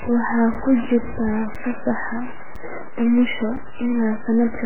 Waxay ku jirtaa fasaxa umusha ilaa sanadka